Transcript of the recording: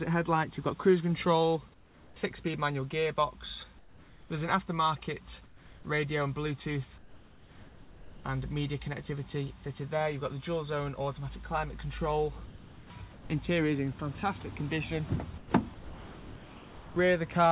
headlights, you've got cruise control, six-speed manual gearbox. There's an aftermarket radio and Bluetooth and media connectivity fitted there. You've got the dual zone automatic climate control. Interior is in fantastic condition. Rear of the car